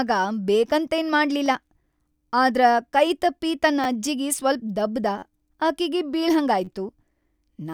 ಮಗಾ ಬೇಕಂತೇನ್‌ ಮಾಡ್ಲಿಲ್ಲಾ ಆದ್ರ ಕೈತಪ್ಪಿ ತನ್‌ ಅಜ್ಜಿಗಿ ಸ್ವಲ್ಪ್‌ ದಬ್ಬ್‌ದ ಅಕಿಗಿ ಬೀಳಹಂಗಾಯ್ತು,